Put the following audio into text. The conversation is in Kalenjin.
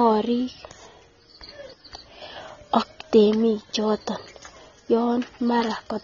morik ak temichoton yon mara